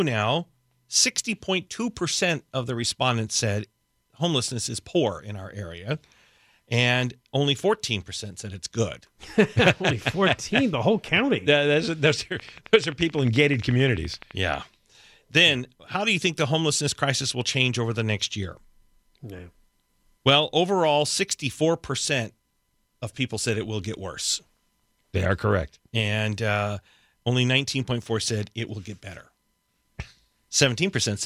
now 60.2 percent of the respondents said homelessness is poor in our area and only 14% said it's good. only 14, the whole county. Those, those, are, those are people in gated communities. Yeah. Then, how do you think the homelessness crisis will change over the next year? No. Well, overall, 64% of people said it will get worse. They are correct. And uh, only 19.4 said it will get better. 17%